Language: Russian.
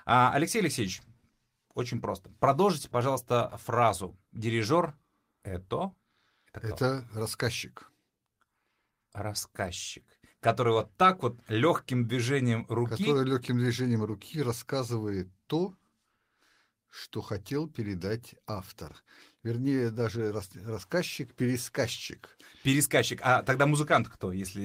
Э, Алексей Алексеевич, очень просто. Продолжите, пожалуйста, фразу «Дирижер это? Это, это рассказчик. Рассказчик, который вот так вот легким движением руки... Который легким движением руки рассказывает то, что хотел передать автор. Вернее, даже рас, рассказчик, пересказчик. Пересказчик. А тогда музыкант кто, если